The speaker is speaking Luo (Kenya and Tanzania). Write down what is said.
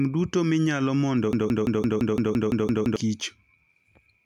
duto minyalo mondo kuomkich.